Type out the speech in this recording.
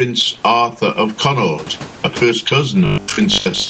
Prince Arthur of Connaught, a first cousin of Princess